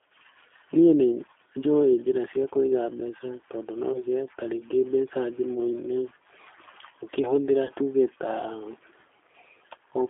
Niĩ nĩnjũĩ njĩra cia kũiga mbeca tondũ no wĩige ta rĩngĩ mbeca thimũ-inĩ ũkĩhũthĩra tuge ta